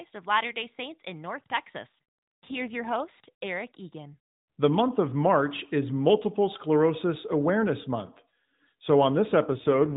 of Latter day Saints in North Texas. Here's your host, Eric Egan. The month of March is Multiple Sclerosis Awareness Month. So, on this episode,